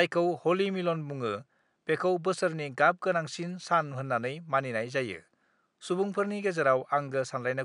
जायखौ "ह'लि मिलन" बुङो, बिखौ बोसोरनि गाब गोनांसिन सान होननानै मानिनाय जायो, सुबुंफोरनि गेजेराव आंगो सानलायनायखौ